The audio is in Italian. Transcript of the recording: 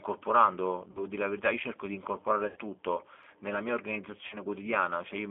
incorporando, dire la verità, io cerco di incorporarla tutto nella mia organizzazione quotidiana, cioè io